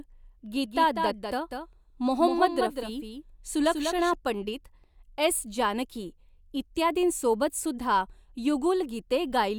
Gita Dutt, Mohammed Rafi, Sulakshana Pandit, S. Janaki इत्यादींसोबत सुद्धा युगुल गीते गायली